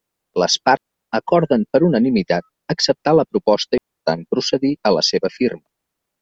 Les parts acorden per unanimitat acceptar la proposta tant procedir a la seva firma.